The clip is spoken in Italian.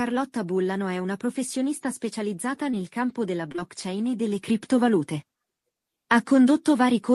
Carlotta Bullano è una professionista specializzata nel campo della blockchain e delle criptovalute. Ha condotto vari